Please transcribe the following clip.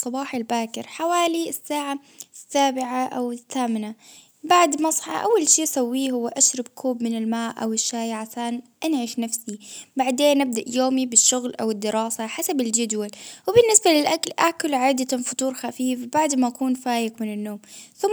الصباح الباكر حوالي الساعة السابعة أو الثامنة، بعد مصحى أول شيء سويه هو أشرب كوب من الماء، أو الشاي، عشان أنعش نفسي، بعدين أبدأ يومي بالشغل، أو الدراسة حسب الجدول، وبالنسبة للأكل آكل عادة فطور خفيف بعد ما أكون فايق من النوم، ثم